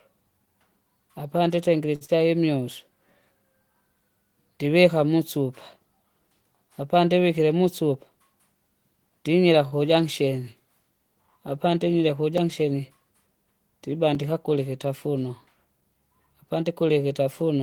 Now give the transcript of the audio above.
apanditengire ichai imyusu, ndivika musupa, apandivikile musupa, ndinyira kujanksheni, apandinyire kujanksheni. Apanyire kujanksheni, ndibandika kula ikitafuno, apandikule ikitafunwa